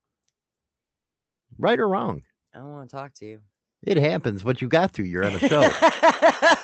Right or wrong? I don't want to talk to you. It happens, but you got to. You're on a show. I